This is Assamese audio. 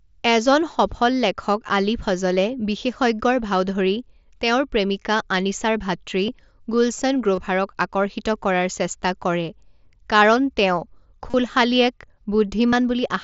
এজন সফল লেখক আলী ফজলে বিশেষজ্ঞৰ ভাও ধৰি তেওঁৰ প্ৰেমিকা আনিছাৰ ভাতৃ গুলছন গ্ৰোভাৰক আকৰ্ষিত কৰাৰ চেষ্টা কৰে কাৰণ তেওঁ খুলশালিয়েক বুদ্ধিমান বুলি